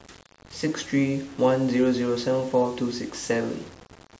six three one Zero Zero seven four two six seven